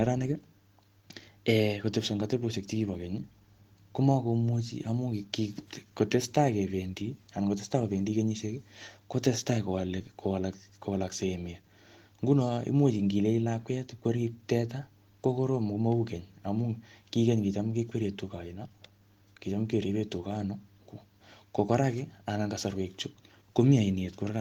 neranik um kotepso eng ateboshek che kibo keny, komakomuchi amu kikotestai kebendi, anan ngotestai kobendi kenyishiek, kotesetai kowale-kowalaksei emet. Nguno imuch ngilechi lakwet korip teta, kokorom komau keny. Au ki keny kicham kekwerie tuga aino, kicham ipkeripe tuga anoo. Ko kora ki, anan kasarwek chu, komii ainet kurgat.